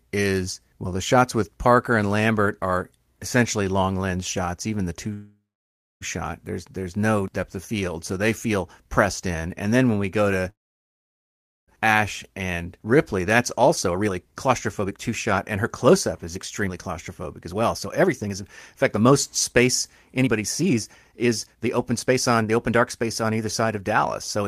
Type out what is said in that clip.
is well, the shots with Parker and Lambert are essentially long lens shots, even the two shot. There's there's no depth of field, so they feel pressed in. And then when we go to Ash and Ripley, that's also a really claustrophobic two shot, and her close up is extremely claustrophobic as well. So everything is, in fact, the most space anybody sees is the open space on the open dark space on either side of Dallas. So